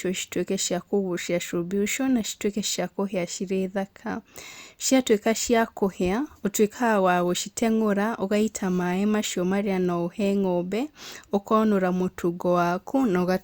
icio cituĩke cia kũgucia cumbĩ ũcio, na cituĩke cia kũhĩa cirĩ thaka. Ciatuĩka cia kũhĩa, ũtuĩkaga wa gũciteng'ũra, ũgaita maĩ macio marĩa no ũhe ng'ombe, ũkonũra mũtungo waku, na